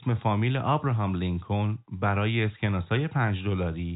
فامیل آبراهام لینکلن برای اسکناسای 5 دلاری،